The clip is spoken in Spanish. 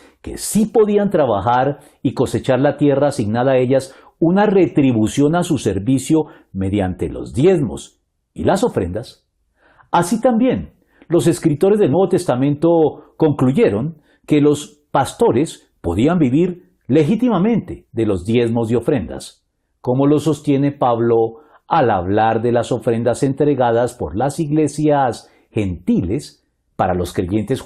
que sí podían trabajar y cosechar la tierra asignada a ellas una retribución a su servicio mediante los diezmos y las ofrendas, así también los escritores del Nuevo Testamento concluyeron que los pastores podían vivir legítimamente de los diezmos y ofrendas, como lo sostiene Pablo al hablar de las ofrendas entregadas por las iglesias gentiles para los creyentes